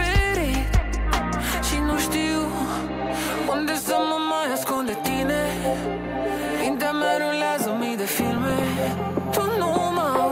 diferit Și nu știu unde să mă mai ascund de tine Mintea mea rulează mii de filme Tu nu mă